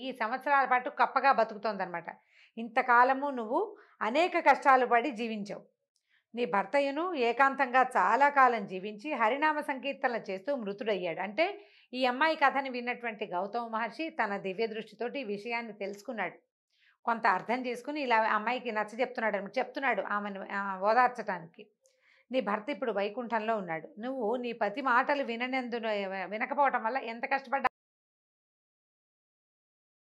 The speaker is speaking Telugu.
సంవత్సరాల పాటు కప్పగా బతుకుతోందనమాట ఇంతకాలము నువ్వు అనేక కష్టాలు పడి జీవించావు నీ భర్తయును ఏకాంతంగా చాలా కాలం జీవించి హరినామ సంకీర్తన చేస్తూ మృతుడయ్యాడు అంటే ఈ అమ్మాయి కథని విన్నటువంటి గౌతమ మహర్షి తన దివ్య దృష్టితోటి ఈ విషయాన్ని తెలుసుకున్నాడు కొంత అర్థం చేసుకుని ఇలా అమ్మాయికి నచ్చ చెప్తున్నాడు చెప్తున్నాడు ఆమెను ఓదార్చడానికి నీ భర్త ఇప్పుడు వైకుంఠంలో ఉన్నాడు నువ్వు నీ పతి మాటలు వినందు వినకపోవటం వల్ల ఎంత కష్టపడ్డావో